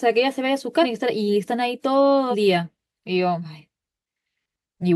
sea, que ella se vaya a su casa, que estar, y están ahí todo día. Y yo, ay. Y